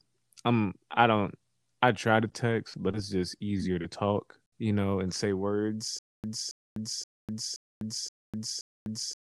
I'm. I don't. I try to text, but it's just easier to talk, you know, and say words. when